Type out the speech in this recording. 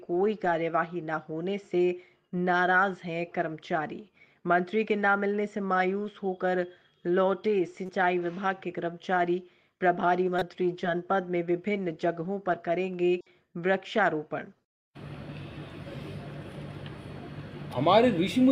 कोई कार्यवाही न होने से नाराज हैं कर्मचारी मंत्री के न मिलने से मायूस होकर लौटे सिंचाई विभाग के कर्मचारी प्रभारी मंत्री जनपद में विभिन्न जगहों पर करेंगे वृक्षारोपण हमारे ऋषि